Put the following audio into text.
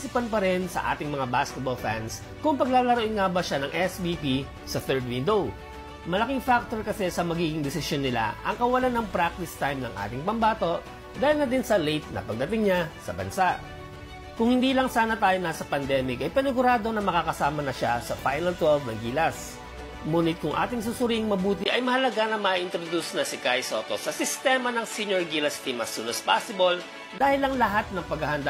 palaisipan pa rin sa ating mga basketball fans kung paglalaroin nga ba siya ng SBP sa third window. Malaking factor kasi sa magiging desisyon nila ang kawalan ng practice time ng ating pambato dahil na din sa late na pagdating niya sa bansa. Kung hindi lang sana tayo nasa pandemic ay panigurado na makakasama na siya sa Final 12 ng Gilas. Ngunit kung ating susuring mabuti ay mahalaga na ma-introduce na si Kai Soto sa sistema ng Senior Gilas team as soon as possible dahil lang lahat ng paghahanda